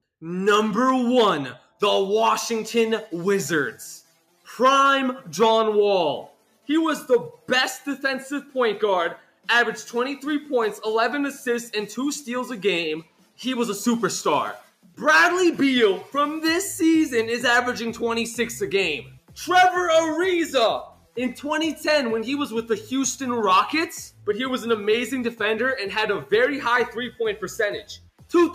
Number one, the Washington Wizards prime John Wall. He was the best defensive point guard, averaged 23 points, 11 assists, and 2 steals a game. He was a superstar. Bradley Beal from this season is averaging 26 a game. Trevor Ariza in 2010 when he was with the Houston Rockets, but he was an amazing defender and had a very high three-point percentage.